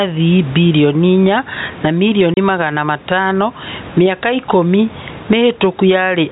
athii birioni inya na mirioni magana matano - mĩaka ikũmi mĩhĩtũku yarĩ